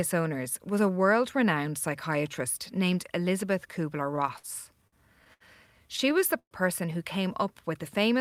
owners was a world renowned psychiatrist named Elizabeth Kubler Ross. She was the person who came up with the famous